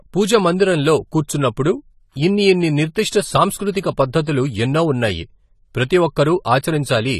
పూజ మందిరంలో కూర్చున్నప్పుడు ఇన్ని ఇన్ని నిర్దిష్ట సాంస్కృతిక పద్ధతులు ఎన్నో ఉన్నాయి ప్రతి ఒక్కరు ఆచరించాలి